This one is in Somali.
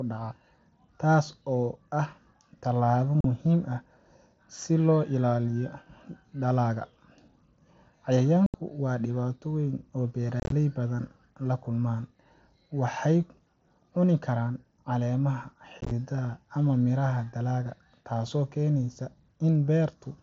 kudhaca taas oo ah talaabo muhiim ah si loo ilaaliyo dalaga. Cayayaanku waa dhibaato weeyn oo beeraley badan la kulmaan waxey cuni karaan caleemaha cididaha ama miraha dalaga taaso keeneysa in beertu